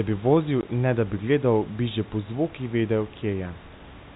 bi vozil, ne da bi gledal, bi že po zvokih vedel, kje je.